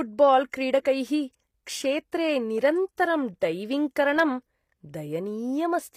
फ़ुट्बाल्क्रीडकैः क्षेत्रे निरन्तरं डैविङ्ग्करणं दयनीयम् अस्ति।